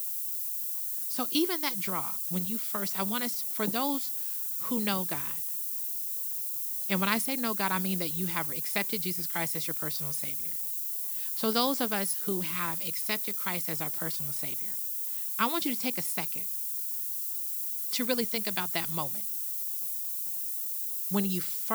So even that draw, when you first, I want to, for those who know God, and when I say know God, I mean that you have accepted Jesus Christ as your personal Savior. So those of us who have accepted Christ as our personal Savior, I want you to take a second to really think about that moment when you